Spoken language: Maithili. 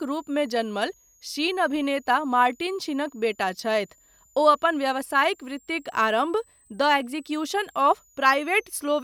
रूपमे जन्मल शीन, अभिनेता मार्टिन शीनक बेटा छथि, ओ अपन व्यावसायिक वृत्तिक आरम्भ द एग्ज़िक्यूशन ऑफ़ प्राइवेट